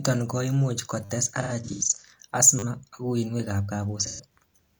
niton koimuch kotes allergies, asthma ak uinwek ab kabuset